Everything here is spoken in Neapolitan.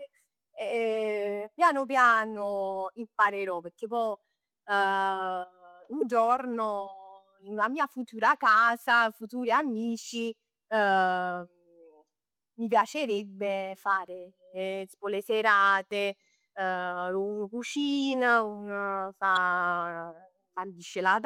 Piano piano imparerò, pecchè poi un giorno in una mia futura casa, futuri amici, mi piacerebbe fare tipo le serate, uno cucina, uno fa bandisce la